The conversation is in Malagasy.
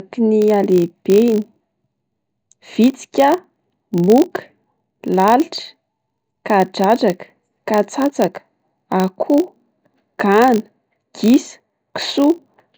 ny halebeiny: vitsika, moka, lalitra, kadradraka, katsatsaka, akoho, gana, gisa, kisoa,